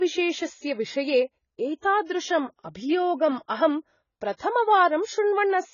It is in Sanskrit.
ब्राण्ड्विशेषस्य विषये एतादृशम् अभियोगम् अहं प्रथमवारं श्रुण्वन्